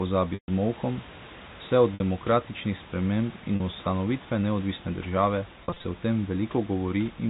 pozabiti z molkom, vse od demokratičnih sprememb in ustanovitve neodvisne države pa se o tem veliko govori